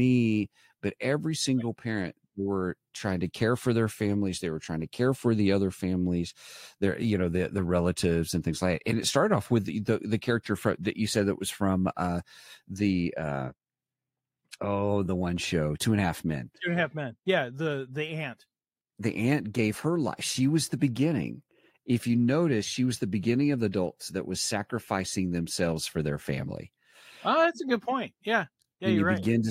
me. But every single parent were trying to care for their families. They were trying to care for the other families, their, you know, the, the relatives and things like that. And it started off with the, the, the character from, that you said that was from uh, the, uh, oh, the one show, Two and a Half Men. Two and a Half Men. Yeah. The, the aunt. The aunt gave her life. She was the beginning if you notice, she was the beginning of the adults that was sacrificing themselves for their family. Oh, that's a good point. Yeah. Yeah, and you right. begin to